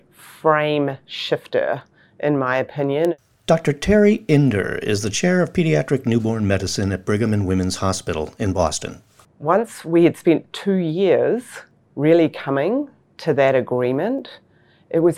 frame shifter, in my opinion. Dr. Terry Inder is the chair of pediatric newborn medicine at Brigham and Women's Hospital in Boston. Once we had spent two years really coming to that agreement, it was